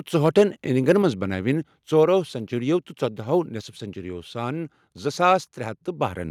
تہٕ ژُہٲٹھن اِننٛگن منز بنٲوِن ژورٚو سنچریو تہٕ ژۄداہ ہو نصف سنچریوں سٕتۍ زٕ ساس ترٛےٚ ہتھ تہٕ بہہ رنہٕ۔